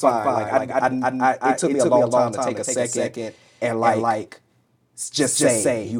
so I'm fine. Like I, I, I it took me a long time to take a second and like just say